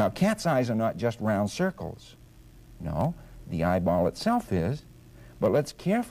Now, cat's eyes are not just round circles. No, the eyeball itself is, but let's carefully